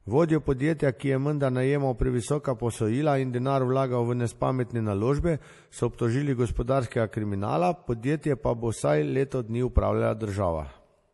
Vodjo podjetja, ki je menda najemal previsoka posojila in denar vlagal v nespametne naložbe, so obtožili gospodarskega kriminala, podjetje pa bo vsaj leto dni upravljala država.